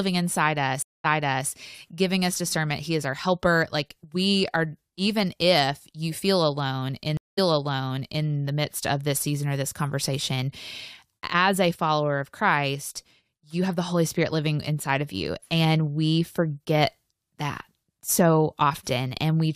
living inside us, giving us discernment. He is our helper. Like we are, even if you feel alone in the midst of this season or this conversation, as a follower of Christ, you have the Holy Spirit living inside of you. And we forget that so often. And we